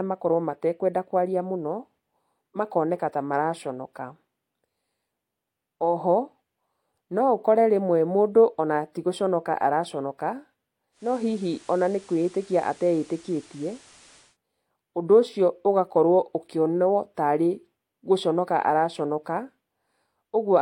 makorwo matekwenda kwaria mũno, makoneka ta maraconoka. Oho no ũkore rĩmwe mũndũ ona ti gũconoka araconoka, no hihi ona nĩ kwĩĩtĩkia ateĩtĩkĩtie, ũndũ ũcio ũgakorwo ũkĩonwo ta arĩ gũconoka araconoka, ũgwo